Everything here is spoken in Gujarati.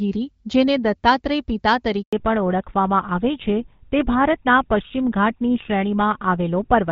ગિરિ, જેને દત્તાત્રેય પિતા તરીકે પણ ઓળખવામાં આવે છે, તે ભારતના પશ્ચિમ ઘાટની શ્રેણીમાં આવેલો પર્વત